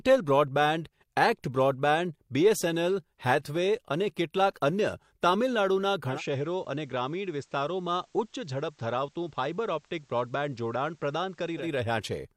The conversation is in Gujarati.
Airtel broadband, ACT broadband, BSNL, Hathway અને કેટલાક અન્ય તામિલનાડુના ઘણા શહેરો અને ગ્રામીણ વિસ્તારોમાં ઉચ્ચ ઝડપ ધરાવતું ફાઇબર ઓપ્ટિક બ્રોડબેન્ડ જોડાણ પ્રદાન કરી રહ્યાં છે.